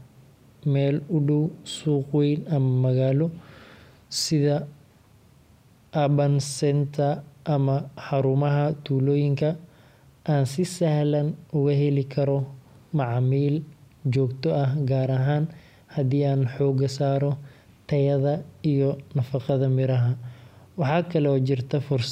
meel u dhow suuq weyn ama magaalo, sida urban centers ama xarumaha tuulooyinka, aan si sahlan uga heli karo macaamiil joogto ah, gaar ahaan haddii aan xooga saaro tayada iyo nadaafadda miraha. Waxaa kale oo jirta fursad